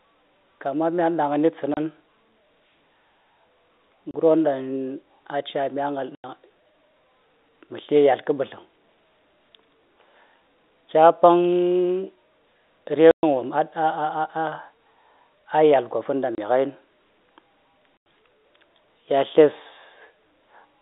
﻿Kamar myan ɗaŋni tsanan, ngarwo ɗaŋ a ca mya ŋal masl: yasl ka ɓazlaŋ. Kya paŋ righan wom a, yasl gopan ɗaŋ mighai, yasles,